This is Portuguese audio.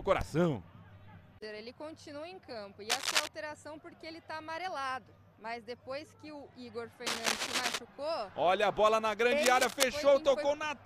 coração. Ele continua em campo. Ia ser é alteração porque ele tá amarelado. Mas depois que o Igor Fernandes se machucou. Olha a bola na grande área, fechou, foi, tocou foi... na